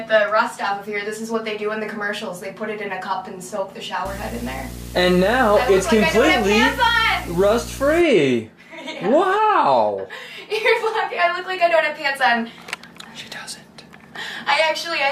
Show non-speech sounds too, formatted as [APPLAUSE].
the rust off of here. This is what they do in the commercials. They put it in a cup and soak the shower head in there. And now it's like completely [LAUGHS] rust free. Wow. [LAUGHS] You're lucky. I look like I don't have pants on. She doesn't. I actually I